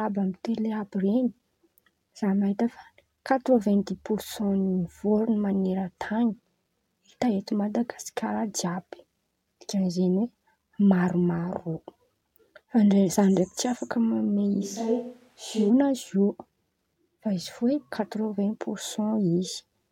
àby amy tele àby ren̈y za mahita fa katrôvin disy porsan ny vôron̈o man̈erantan̈y hita eto Madagasikara jiàby dikan'izeny maromaro irô fa ndrey zan̈y ndraiky tsy afaka man̈amia isa oe ziô na ziô fa izy fo oe katrôvin porsan izy.